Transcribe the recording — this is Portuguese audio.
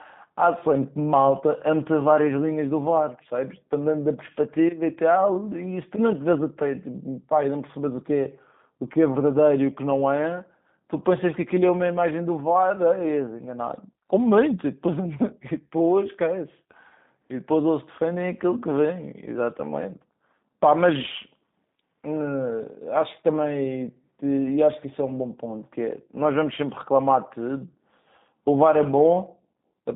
há sempre malta entre várias linhas do VAR, percebes? Dependendo da perspectiva e tal, e se tu não te vês atento, e, pá, e não percebes o que é, o que é verdadeiro e o que não é, tu pensas que aquilo é uma imagem do VAR, é, és enganado. Com muitos, e depois, e depois esquece. E depois eles defendem aquilo que vem, exatamente. Pá, mas eh, acho que também, te- e acho que isso é um bom ponto, que é, nós vamos sempre reclamar de tudo. O VAR é bom,